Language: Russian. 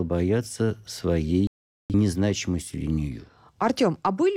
бояться своей незначимости или нее. Артем, а были